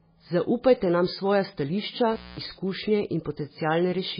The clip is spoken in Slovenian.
Zaupajte nam svoja stališča, izkušnje in potencialne